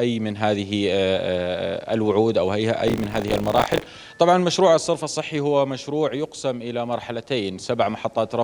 أي من هذه آه، آه، الوعود أو أي من هذه المراحل طبعا مشروع الصرف الصحي هو مشروع يقسم إلى مرحلتين سبع محطات